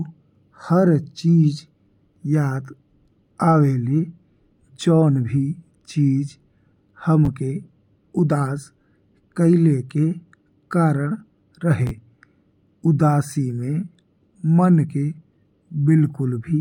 हर चीज याद आवेले। जौन भी चीज हमके उदास कइले के कारण रहे उदासी में मन के बिलकुल भी